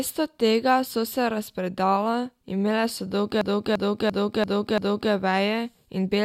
tega so se razpredala, imela so dolge veje in bele